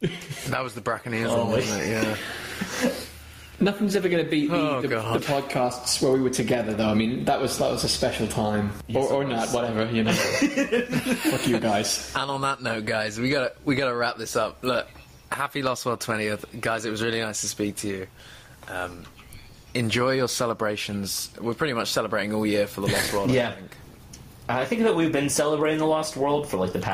that was the Brackeneers oh, one, wasn't it? Yeah. Nothing's ever going to beat the, oh, the, the, podcasts where we were together, though. I mean, that was that was a special time, yes, or, or not, whatever. You know, fuck you guys. And on that note, guys, we gotta we gotta wrap this up. Look, happy Lost World twentieth, guys. It was really nice to speak to you. Um, enjoy your celebrations. We're pretty much celebrating all year for the Lost World. yeah. I think. I think that we've been celebrating the Lost World for like the